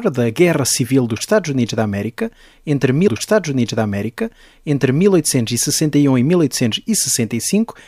da Guerra Civil dos Estados Unidos da América entre 1861 e 1865